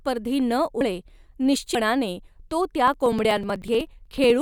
प्रतिस्पर्धी न उरल्यामुळे निश्चिंतपणाने तो त्या कोंबडयांमध्ये